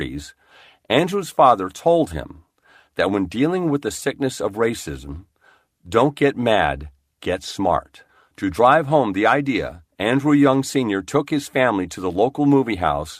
Andrew's father told him that when dealing with the sickness of racism, don't get mad, get smart. To drive home the idea, Andrew Young Sr. took his family to the local movie house